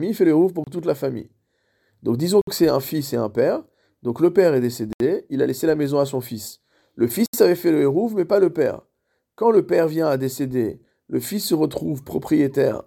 fait le hérouve pour toute la famille. Donc disons que c'est un fils et un père, donc le père est décédé, il a laissé la maison à son fils. Le fils avait fait le hérouve, mais pas le père. Quand le père vient à décéder, le fils se retrouve propriétaire